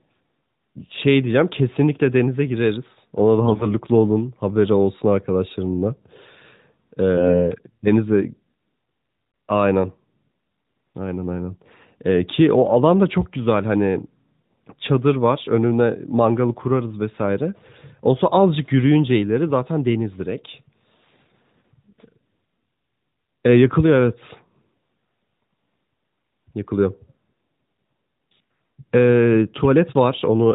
şey diyeceğim, kesinlikle denize gireriz. Ona da hazırlıklı olun, haberi olsun arkadaşlarının da. E, denize, aynen, aynen, aynen. E, ki o alan da çok güzel, hani çadır var, önüne mangalı kurarız vesaire. Ondan sonra azıcık yürüyünce ileri zaten deniz direkt. E, yakılıyor evet, yakılıyor. E, tuvalet var, onu